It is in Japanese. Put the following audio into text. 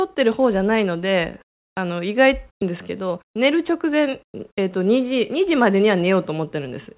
ってる方じゃないのであの意外んですけど寝る直前、えー、と2時2時までには寝ようと思ってるんです